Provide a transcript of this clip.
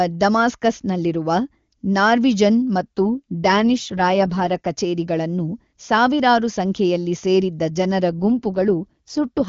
ಡಮಾಸ್ಕಸ್‌ನಲ್ಲಿರುವ Norwegian ಮತ್ತು Danish ರಾಯಭಾರ ಕಚೇರಿಗಳನ್ನು ಸಾವಿರಾರು ಸಂಖ್ಯೆಯಲ್ಲಿ ಸೇರಿದ್ದ ಜನರ ಗುಂಪುಗಳು ಸುಟ್ಟು